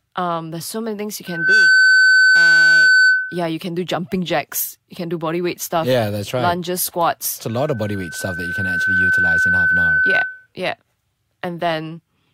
Um, there's so many things you can do. Uh, yeah, you can do jumping jacks, you can do body weight stuff. Yeah, that's right. Lunges, squats. It's a lot of body weight stuff that you can actually utilize in half an hour. Yeah, yeah. And then